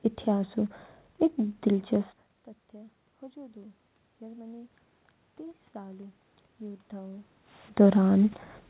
इतिहासऊ इद दिलचस्प तथ्य हजू दू। जर्मनी तीस सालऊ युद्धऊ दौरान,